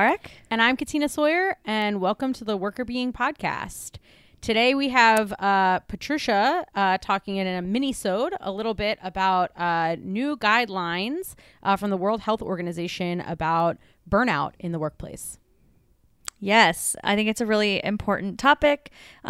And I'm Katina Sawyer, and welcome to the Workr Beeing Podcast. Today we have uh, Patricia uh, talking in a mini-sode a little bit about uh, new guidelines uh, from the World Health Organization about burnout in the workplace. Yes, I think it's a really important topic.